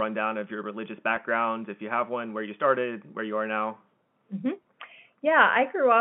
rundown of your religious background, if you have one, where you started, where you are now? Mm-hmm. Yeah, I grew